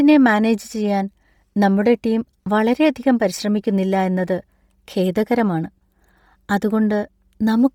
manage ചെയ്യാൻ നമ്മുടെ team വളരെയധികം പരിശ്രമിക്കുന്നില്ല എന്നത് ഖേദകരമാണ്, അത് കൊണ്ട് നമുക്ക്